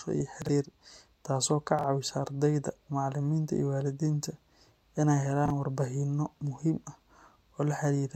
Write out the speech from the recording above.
iyo xiriirka, taasoo ka caawisa macallimiinta iyo waalidiinta inay helaan warbixino la xiriira